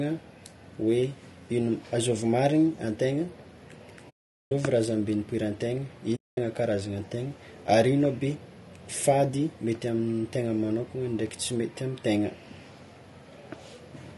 hoe azôvy mariny antegna, azôvy razambe nipoirantegna, ino tegna karazagnantegna ary ino aby fady mety amintegna magnokana ndraiky tsy mety amintegna.